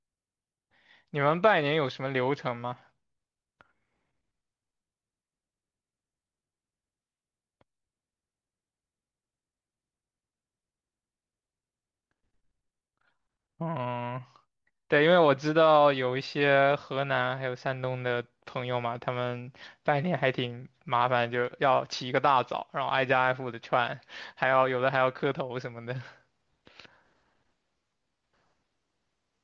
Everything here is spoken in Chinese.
你们拜年有什么流程吗？嗯，对，因为我知道有一些河南还有山东的朋友嘛，他们拜年还挺麻烦，就要起一个大早，然后挨家挨户的串，还要有的还要磕头什么的。